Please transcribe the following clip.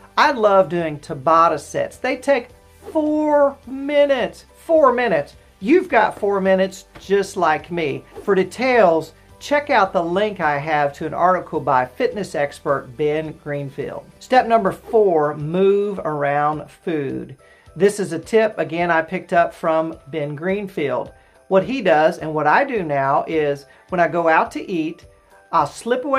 I love doing Tabata sets. They take four minutes, four minutes You've got four minutes just like me. For details, check out the link I have to an article by fitness expert Ben Greenfield. Step number four, move around food. This is a tip, again, I picked up from Ben Greenfield. What he does and what I do now is when I go out to eat, I slip away